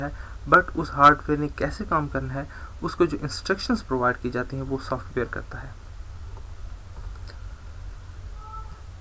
है बट उस हार्डवेयर ने कैसे काम करना है उसको जो इंस्ट्रक्शंस प्रोवाइड की जाती हैं वो सॉफ्टवेयर करता है